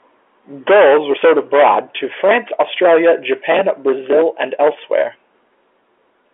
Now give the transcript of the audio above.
Gulls were sold abroad, to France, Australia, Japan, Brazil and elsewhere.